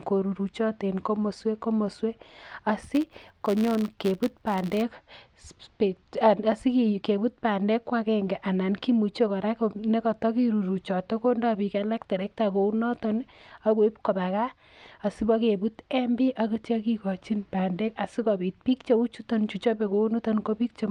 koruruchot en komoswek, komoswek asikenyon kebut bendek bik choton sikebut bandek kwagenge, anan kimuche koraa nekotokiruruchote kondo bik alak terekta kounoton ii ak keib kobaa kaa asibokebut en bii ak itio kikochin bandek asikobit bik chue chuton chu choben kouniton kobik